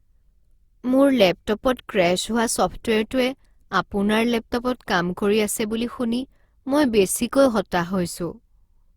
মোৰ লেপটপত ক্ৰেশ্ব হোৱা ছফ্টৱেৰটোৱে আপোনাৰ লেপটপত কাম কৰি আছে বুলি শুনি মই বেছিকৈ হতাশ হৈছোঁ।